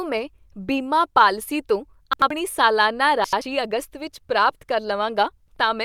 ਮੈਂ ਬੀਮਾ ਪਾਲਿਸੀ ਤੋਂ ਆਪਣੀ ਸਾਲਾਨਾ ਰਾਸ਼ੀ ਅਗਸਤ ਵਿੱਚ ਪ੍ਰਾਪਤ ਕਰ ਲਵਾਂਗਾ ਤਾਂ ਮੈਂ